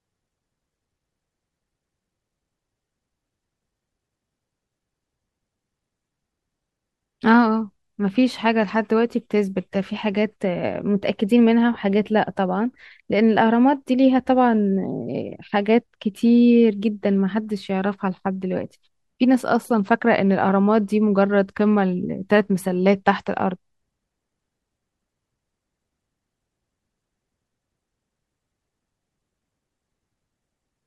اه اه مفيش حاجة لحد دلوقتي بتثبت ده في حاجات آه، متأكدين منها وحاجات لأ طبعا لأن الأهرامات دي ليها طبعا آه، حاجات كتير جدا محدش يعرفها لحد دلوقتي في ناس أصلا فاكرة إن الأهرامات دي مجرد قمة لتلات مسلات تحت الأرض